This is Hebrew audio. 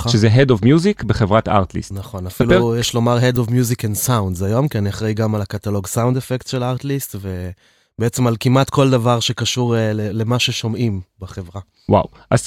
שזה Head of Music בחברת ארטליסט. נכון, אפילו בפרק... יש לומר Head of Music and Sounds היום, כי אני אחראי גם על הקטלוג סאונד אפקט של ארטליסט, ו... בעצם על כמעט כל דבר שקשור אה, למה ששומעים בחברה. וואו, אז